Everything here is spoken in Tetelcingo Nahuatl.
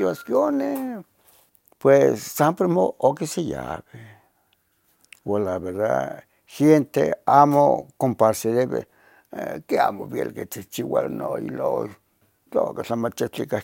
chichiuasquione sa por mo oquisiyave, pue la verda gente amo complacereve, qui amo velic quichihchivayo no iolor quio tlamachihtica